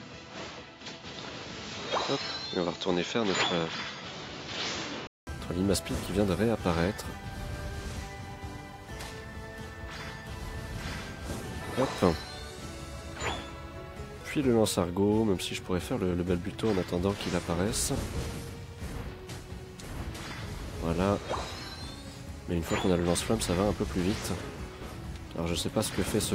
et on va retourner faire notre, euh, notre Lima Speed qui vient de réapparaître. Puis le lance argo même si je pourrais faire le, balbuto en attendant qu'il apparaisse. Voilà. Mais une fois qu'on a le lance-flamme, ça va un peu plus vite. Alors je sais pas ce que fait ce